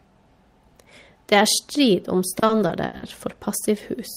Det er strid om standarder for passivhus.